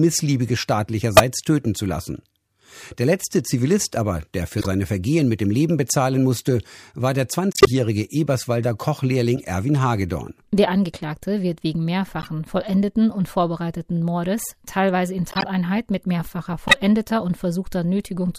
Missliebige staatlicherseits töten zu lassen. Der letzte Zivilist aber, der für seine Vergehen mit dem Leben bezahlen musste, war der 20-jährige Eberswalder Kochlehrling Erwin Hagedorn. Der Angeklagte wird wegen mehrfachen vollendeten und vorbereiteten Mordes, teilweise in Tateinheit mit mehrfacher vollendeter und versuchter Nötigung zu